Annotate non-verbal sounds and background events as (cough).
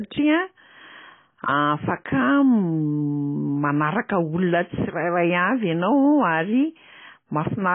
satria afaka (hesitation) manaraka olona tsirairay avy ianao ary mahafinaritra